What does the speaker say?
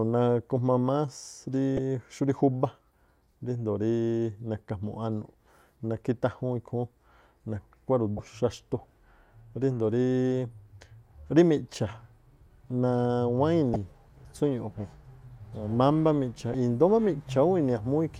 nakujma más ríí xúrí júbá ríjndo̱o naka̱ jmu̱ anu̱ꞌ, nákhí táꞌjúún ikhúún nakuá ru̱dú xaxtu, ríjndo̱o rí miꞌcha̱ nawán ini̱ tsú ñu̱ꞌju̱n. Mámbá miꞌcha̱ i̱ndóó má miꞌcha̱ ú ini̱ ajmúú ikhii̱n,